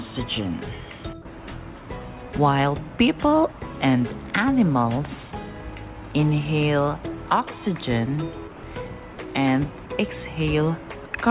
oxygen. While people and animals inhale oxygen and exhale